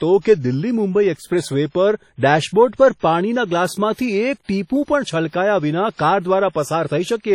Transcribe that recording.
કે Delhi Mumbai expressway પર dashboard પર પાણીના ગ્લાસમાંથી એક ટીપું પણ છલકાયા વિના કાર દ્વારા પસાર થઈ શકીએ